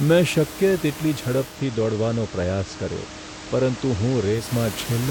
મેં શક્ય તેટલી ઝડપથી દોડવાનો પ્રયાસ કર્યો પરંતુ હું રેસમાં છેલ્લા